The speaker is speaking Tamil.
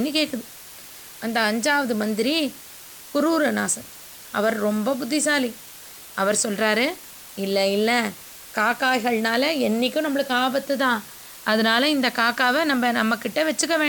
கேட்குது அந்த அஞ்சாவது மந்திரி குரூரநாசன் அவர் ரொம்ப புத்திசாலி அவர் சொல்கிறாரு இல்லை இல்லை காக்காய்கள்னால என்றைக்கும் நம்மளுக்கு ஆபத்து தான் அதனால் இந்த காக்காவை நம்ம நம்மக்கிட்ட வச்சுக்க